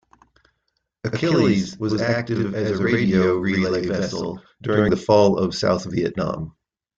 "Achilles" was active as a radio relay vessel during the fall of South Vietnam.